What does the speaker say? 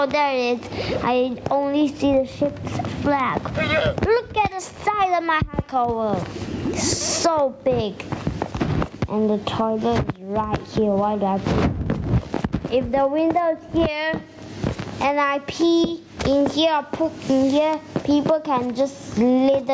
there it is. I only see the ship's flag. Look at the size of my hat cover. So big. And the toilet is right here. Why do I pee? If the window is here and I pee in here or poop in here, people can just literally